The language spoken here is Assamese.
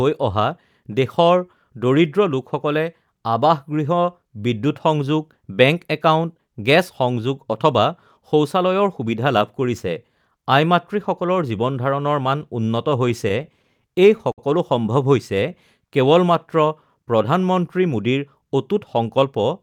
হৈ অহা দেশৰ দৰিদ্ৰ লোকসকলে আৱাসগৃহ, বিদ্যুৎ সংযোগ, বেংক একাউণ্ট, গেছ সংযোগ অথবা শৌচালয়ৰ সুবিধা লাভ কৰিছে, আই মাতৃসকলৰ জীৱনধাৰণৰ মান উন্নত হৈছে, এই সকলো সম্ভৱ হৈছে কেৱল মাত্ৰ প্ৰধানমন্ত্ৰী মোদীৰ অটুট সংকল্প